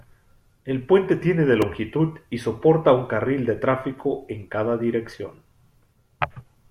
El puente tiene de longitud y soporta un carril de tráfico en cada dirección.